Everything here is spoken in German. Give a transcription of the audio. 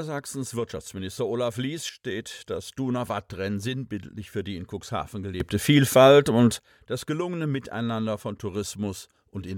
Niedersachsens Wirtschaftsminister Olaf Lies steht das Donauwattrennen sinnbildlich für die in Cuxhaven gelebte Vielfalt und das gelungene Miteinander von Tourismus und